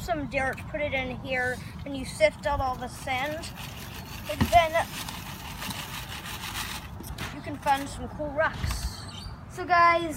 some dirt, put it in here, and you sift out all the sand. And then can find some cool rocks. So guys,